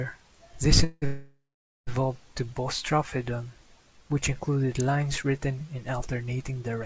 this evolved to "boustrophedon," which included lines written in alternating